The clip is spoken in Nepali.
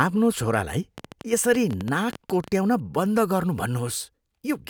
आफ्नो छोरालाई यसरी नाक कोट्याउन बन्द गर्नू भन्नुहोस्। यो